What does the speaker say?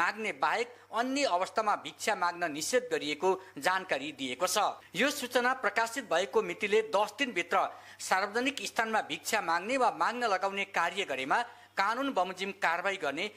माग्ने बाहेक अन्य अवस्थामा भिक्षा माग्न निषेध गरिएको जानकारी दिएको छ यो सूचना प्रकाशित भएको मितिले दस दिनभित्र सार्वजनिक स्थानमा भिक्षा माग्ने वा माग्न लगाउने कार्य गरेमा कानुन बमोजिम कारवाही गर्ने